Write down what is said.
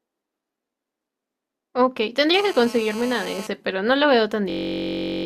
Ok, tendría que conseguirme una de ese, pero no lo veo tan